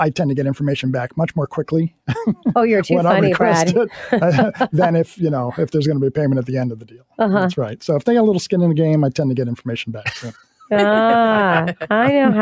I tend to get information back much more quickly. Oh, you're too funny, Brad. It, than if you know if there's going to be a payment at the end of the deal. Uh-huh. That's right. So if they got a little skin in the game, I tend to get information back. So. ah, I know how